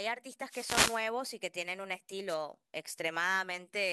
artistas que son nuevos y que tienen un estilo extremadamente